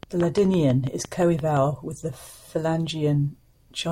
The Ladinian is coeval with the Falangian Chinese